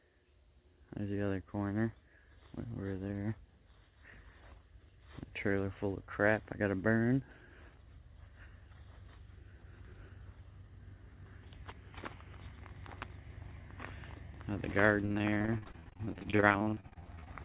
There's the other corner. We're there. A trailer full of crap I gotta burn. Got the garden there. That's drowned.